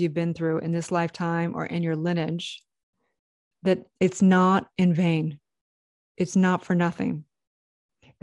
you've been through in this lifetime or in your lineage, that it's not in vain. It's not for nothing.